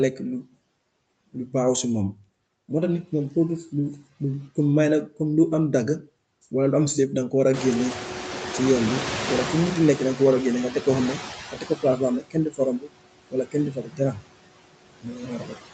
lekk lu baxul si moom. Moo tax nit moom foo gis lu lu comme comme lu am dagg walla lu am sii danga ko war a génnee si yoon bi walla fu mu mun ti nekk danga ko war a génne nga teg koo xam ne, nga teg ko palaas boo xam ne kenn du fa romb walla kenn du fa def dara noonu nga war a def.